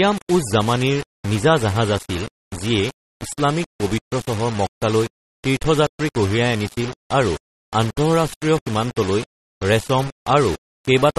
মৰিয়াম-উজ-জামানীৰ নিজা জাহাজ আছিল যিয়ে ইছলামিক পবিত্ৰ চহৰ মক্কালৈ তীৰ্থযাত্ৰী কঢ়িয়াই আনিছিল আৰু আন্তঃৰাষ্ট্ৰীয় সীমান্তলৈ ৰেচম আৰু কেইবাটাও